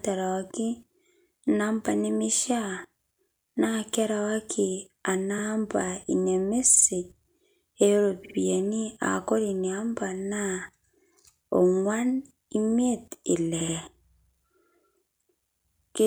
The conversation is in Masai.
naterewakii nampa nemeishia naa kerawaki ana ampaa inia message eropiyani aakore inia ampa naa onguan imet ilee